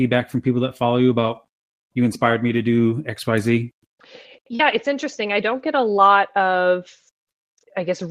feedback from people that follow you about you inspired me to do X Y Z? Yeah, it's interesting. I don't get a lot of, I guess,